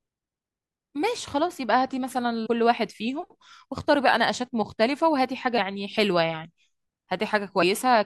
ماشي خلاص يبقى هاتي مثلا الأربعة لكل واحد فيهم واختاري بقى نقشات مختلفة وهاتي حاجة يعني حلوة يعني هاتي حاجة كويسة